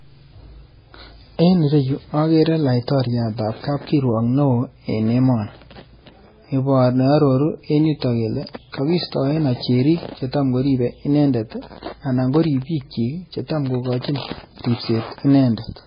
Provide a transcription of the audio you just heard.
En ireyu, okere laitoryatab kapkiruok neo en emoni. Nearoru en yuto kele, kokiistoen ocherik chetamkoribe inendet anan koribikyik chetamkokachin ribset inendet.